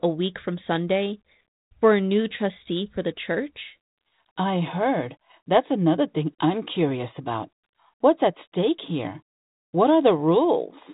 a week from Sunday for a new trustee for the church? I heard that's another thing I'm curious about. What's at stake here? What are the rules?